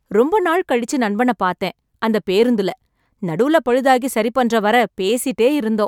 ரொம்ப நாள் கழிச்சு நண்பன பாத்தேன் அந்த பேருந்துல. நடுவுல பழுதாகி சரி பண்ற வரை பேசிட்டே இருந்தோம்.